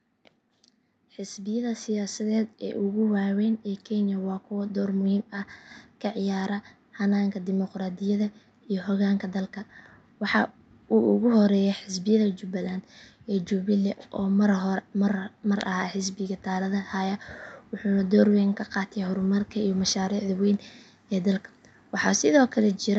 Xisbiyada siyaasadeed ee ugu waaweyn ee kenya waa kuwo door muhiim ah ka ciyaara hannaanka dimuqraadiyadda iyo hoggaanka dalka. Waxaa ugu horreeya xisbiga jubbaland ee jubilee oo mar ahaa xisbiga talada haya wuxuuna door weyn ka qaatay horumarka iyo mashaariicda waaweyn ee dalka. Waxaa sidoo kale jira